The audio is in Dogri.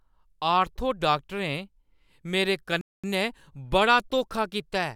आर्थो डाक्टरें मेरे कन्नै बड़ा धोखा कीता ऐ।